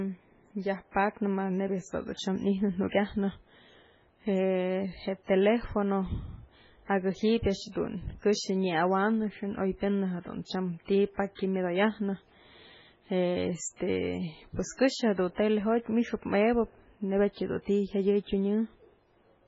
yajpatnë ma'a nebyë ëjt's dun tyam i'jnë jukyajnë je'e telefono jakajybyë a'ax këxë nya'awanëxën oypyënë jedun tyam ti'i pakya modoyajnë je'e este pues këxë dun tele jotyë mixëp mëbëp nebyat dun ti'i jyatyë tyunyë.